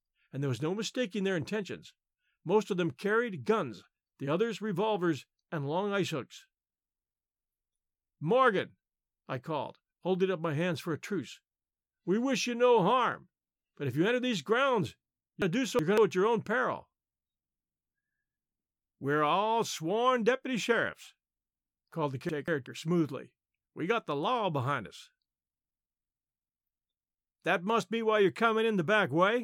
and there was no mistaking their intentions. Most of them carried guns, the others revolvers and long ice hooks. Morgan, I called, holding up my hands for a truce, we wish you no harm, but if you enter these grounds, you're going to do so at your own peril. We're all sworn deputy sheriffs, called the caretaker smoothly. We got the law behind us. That must be why you're coming in the back way?